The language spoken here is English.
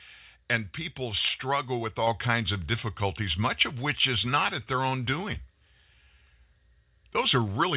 and people struggle with all kinds of difficulties, much of which is not at their own doing. Those are really